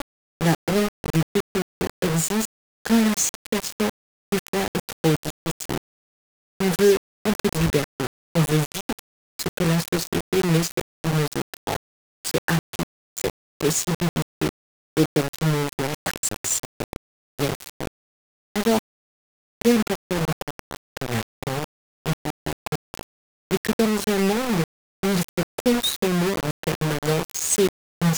la honte des deux côtés existe quand la situation des fois est trop difficile. On veut un peu de liberté, on veut vivre ce que la société met sur tous nos écrans ce happy, cette possibilité d'être dans une joie très excitante, bien sûr. Alors, il est important de comprendre que la honte est des deux côtés mais que dans un monde où il faut consommer en permanence, c'est